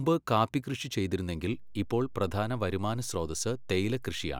മുമ്പ് കാപ്പി കൃഷി ചെയ്തിരുന്നെങ്കിൽ ഇപ്പോൾ പ്രധാന വരുമാനസ്രോതസ്സ് തേയില കൃഷിയാണ്.